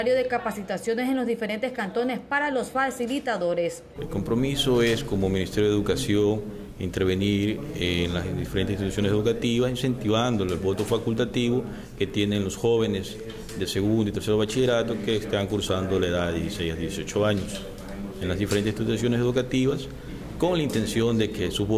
de capacitaciones en los diferentes cantones para los facilitadores. El compromiso es como Ministerio de Educación intervenir en las diferentes instituciones educativas, incentivando el voto facultativo que tienen los jóvenes de segundo y tercero bachillerato que están cursando la edad de 16 a 18 años en las diferentes instituciones educativas con la intención de que su